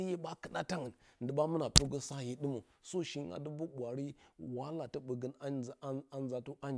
hye ɓa vɨda taangus ndi ba mina pɨrgə sa hye dɨmə so shingu a dɨ ror ɓwaare wahala bəgə anzo anzo